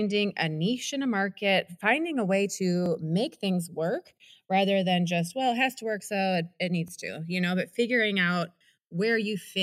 finding a niche in a market, finding a way to make things work rather than just, well, it has to work, so it, it, needs to, you know, but figuring out where you fit